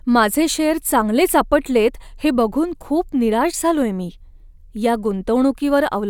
माझे शेअर चांगलेच आपटलेत हे बघून खूप निराश झालोय मी. या गुंतवणुकीवर